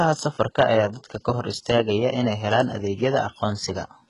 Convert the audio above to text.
safarka ayaa dadka ka hor istaagaya inay helaan adeegyada aqoonsiga.